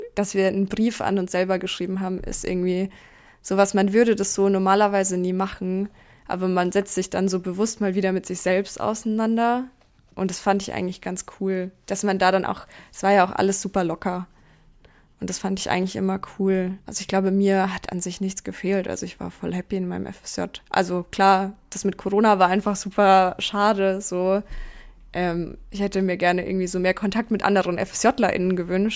dass wir einen Brief an uns selber geschrieben haben, ist irgendwie sowas, man würde das so normalerweise nie machen, aber man setzt sich dann so bewusst mal wieder mit sich selbst auseinander und das fand ich eigentlich ganz cool, dass man da dann auch, es war ja auch alles super locker. Und das fand ich eigentlich immer cool. Also ich glaube, mir hat an sich nichts gefehlt. Also ich war voll happy in meinem FSJ. Also klar, das mit Corona war einfach super schade. So, ähm, ich hätte mir gerne irgendwie so mehr Kontakt mit anderen FSJlerInnen gewünscht.